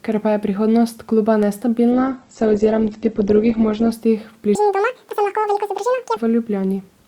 Ker pa je prihodnost kluba nestabilna, se oziram tudi po drugih možnostih v bližini doma, da sem lahko veliko z družino, ki je v Ljubljani.